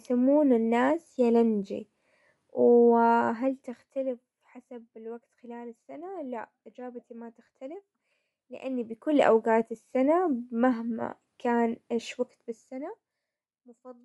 ويسمونه الناس يالانجي، وهل تختلف حسب الوقت خلال السنة؟ لا اجابتي ما تختلف، لاني بكل اوقات السنة، مهما كان ايش وقت بالسنة